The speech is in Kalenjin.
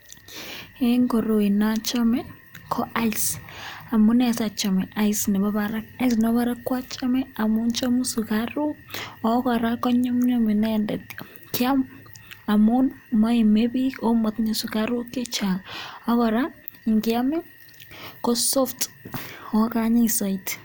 En koroi nochome, ko ice amune asiachome ice nebo barak. Ice nebo barak achame amun chomu sugaruk! Ago kora konyumnyum inendet kyam amun moime biik ago motinye sugaruk che chang. Ak kora nkyam ii ko soft oh anyin soiti.